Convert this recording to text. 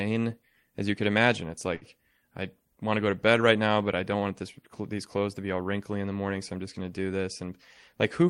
mundane as you could imagine. It's like I want to go to bed right now, but I don't want this these clothes to be all wrinkly in the morning, so I'm just going to do this. And like who